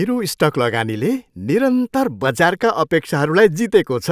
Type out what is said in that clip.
मेरो स्टक लगानीले निरन्तर बजारका अपेक्षाहरूलाई जितेको